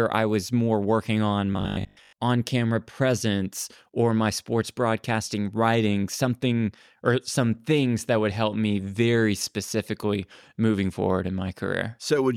I was more working on my on camera presence or my sports broadcasting writing, something or some things that would help me very specifically moving forward in my career. So, would